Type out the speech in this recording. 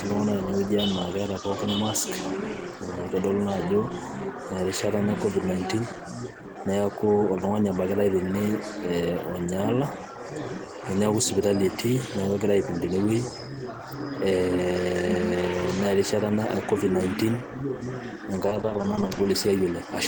si iltung'anak tenewueji enaa keeta pookin masks ,naitodolu naa ajo erishata ena e Covid-19. Neeku Oltung'ani ebakitai tene, eh onyaala. Neeku sipitali etii. Neeku kegirai aipim tenewei. Eh na erishata ena e covid-19. Enkata apa ena nagolu esiai oleng'. Ashe